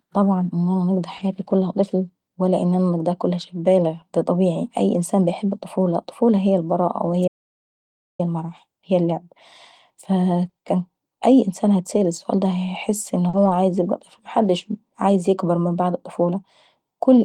طبعا ان انا نقضي حياتي كلها طفل ولا اني انا نجقضيها كلها شاب. دا طبيعي أي انسان بيحب الطفولة، دا الطفولة هي البراءة، هي المرح وهي اللعب. كأي انسان هيتسال السؤال دا هيحس انه عاوز محدش عاوز يكبر من بعد الطفولة، كل